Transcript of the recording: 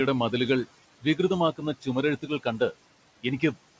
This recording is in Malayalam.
മതിലുകൾ വികൃതമാക്കുന്ന ചുമരെഴുത്തുകൾ കണ്ട് എനിക്ക്